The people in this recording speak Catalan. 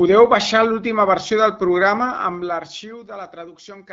Podeu baixar l'última versió del programa amb l'arxiu de la traducció en